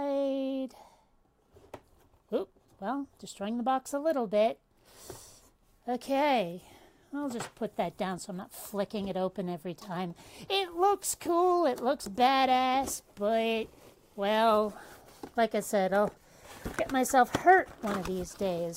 side. Oop, well, destroying the box a little bit. Okay, I'll just put that down so I'm not flicking it open every time. It looks cool, it looks badass, but, well, like I said, I'll get myself hurt one of these days.